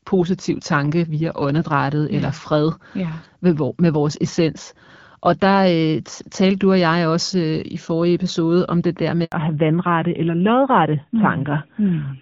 positiv tanke via åndedrættet ja. eller fred ja. med, med vores essens. Og der øh, talte du og jeg også øh, i forrige episode om det der med at have vandrette eller lodrette mm. tanker. Mm. Mm.